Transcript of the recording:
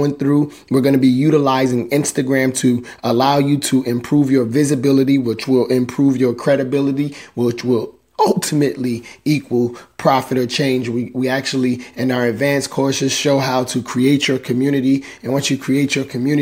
through. We're going to be utilizing Instagram to allow you to improve your visibility, which will improve your credibility, which will ultimately equal profit or change. We, we actually, in our advanced courses, show how to create your community. And once you create your community,